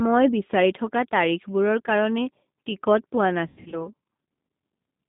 মই বিচাৰি থকা তাৰিখবোৰৰ কাৰণে টিকট পোৱা নাছিলোঁ।